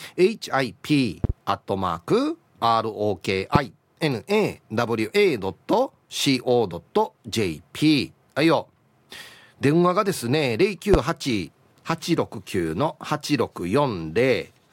hip roki.nawa.co.jp はいよ電話がですね098869 8640